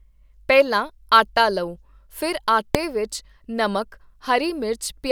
ਪਹਿਲਾਂ ਆਟਾ ਲਓ, ਫਿਰ ਆਟੇ ਵਿੱਚ ਨਮਕ ਹਰੀ ਮਿਰਚ